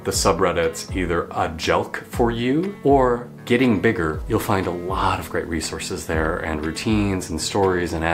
the subreddits, either a jelq for you or Getting Bigger, you'll find a lot of great resources there and routines and stories and